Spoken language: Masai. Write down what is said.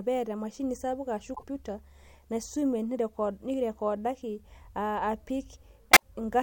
pee etaa emashini sapuk ashu komputa nirekoodaki